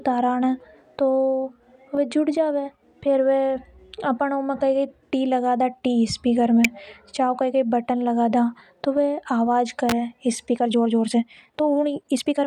देवा। ओर फिर यो स्पीकर आवाज करबआ